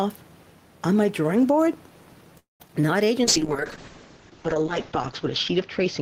off, on my drawing board, not agency work, but a light box with a sheet of tracing